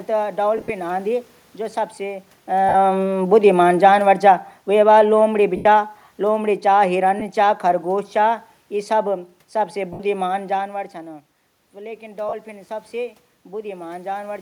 डाल्फिन आंदी वे कू बाद लोमडी चा। हिरन चा खरगोश चा लेकिन सबसे बुद्धिमान जानवर डाल्फिन